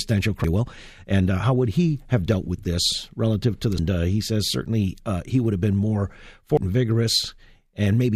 existential crisis, you will. And uh, how would he have dealt with this relative to the And uh, he says, certainly uh, he would have been more forthright and vigorous and maybe